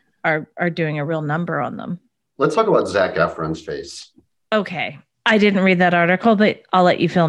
are are doing a real number on them. Let's talk about Zac Efron's face. Okay. I didn't read that article, but I'll let you fill